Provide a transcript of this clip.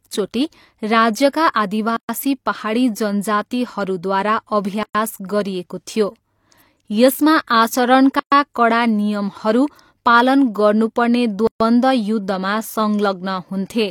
एकचोटि राज्यका आदिवासी पाहाडी जनजातिहरूद्वारा अभ्यास गरिएको थियो, यसमा आचरणका कडा नियमहरू पालन गर्नुपर्ने द्वन्द्वयुद्धमा संलग्न हुन्थे।